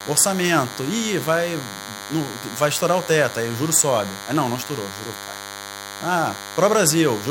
orçamento, e vai, no, vai estourar o teto, aí o juro sobe. Aí não, não estourou, o juro cai. Ah, pró Brasil, juro